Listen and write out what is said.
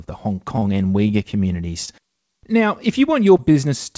the Hong Kong and Uyghur communities. Now, if you want your business to